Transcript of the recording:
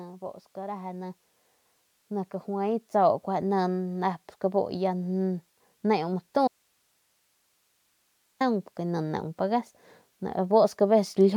busk kuaju reje neplaui tsau nep sku bu neu ya matu naung pagas busk naung